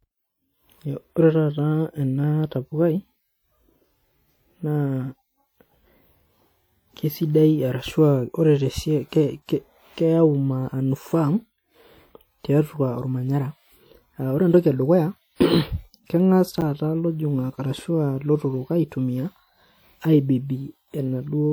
Ore taata ena tapukai naa kesidai arashu ah ore te siai keyau manufaa tiatua ormanyara. Ore entoki edukuya kengas taata ilojongak ashu, ah ilotorok aitumia aibibi enaduo